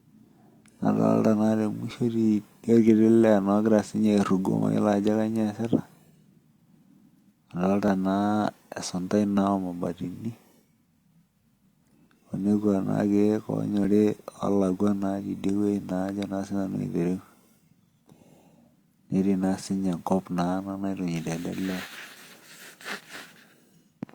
adolta naa te musho teidie orkiti lee naa ogira aorugo. mayiolo ajo kainyioo eesita. adolta naa esuntai oo mabatini. lekua keek oolakua oonyori, ajo naa sii nanu aitereu. netii naa sii ninye, enkop naa ena naitunyutp ele lee.